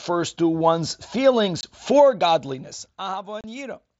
refers to one's feelings for godliness, ahava and yira.